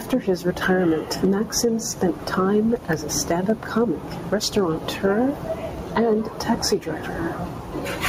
After his retirement Maxim spent time as a stand-up comic, restaurateur, and taxi driver.